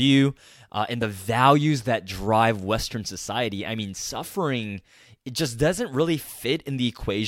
uh, and the values that drive Western society, I mean, suffering it just doesn't really fit in the equation.